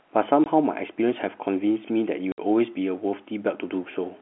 but somehow my experiences have convinced me that IT will always be A worthy the bet to do so